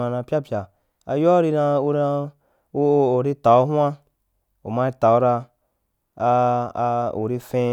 na pya-pya, ayoa uri na una uri tau huw n umaì taura a a uri fen